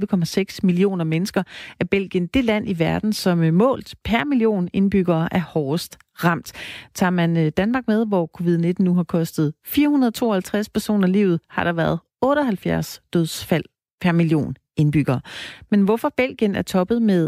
11,6 millioner mennesker er Belgien det land i verden, som målt per million indbyggere er hårdest ramt. Tager man øh, Danmark med, hvor covid-19 nu har kostet 452 personer livet, har der været 78 dødsfald per million indbyggere. Men hvorfor Belgien er toppet med